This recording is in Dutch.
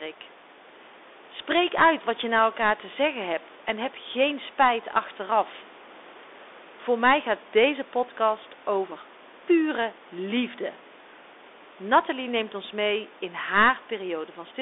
Spreek uit wat je naar elkaar te zeggen hebt en heb geen spijt achteraf. Voor mij gaat deze podcast over pure liefde. Nathalie neemt ons mee in haar periode van